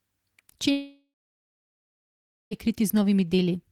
Činč kriti z novimi deli.